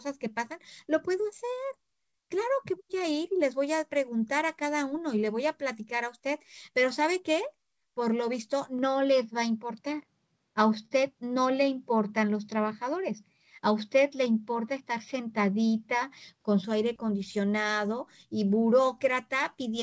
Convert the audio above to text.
cosas que pasan? Lo puedo Claro que voy a ir y les voy a preguntar a cada uno y le voy a platicar a usted, pero ¿sabe qué? Por lo visto no les va a importar. A usted no le importan los trabajadores. A usted le importa estar sentadita con su aire acondicionado y burócrata pidiendo